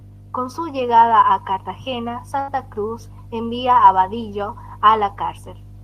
Con su llegada a Cartagena, Santa Cruz envía a Badillo a la cárcel.